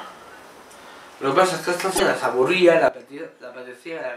Lo que pasa es que esta señora se aburría, la apetecía, le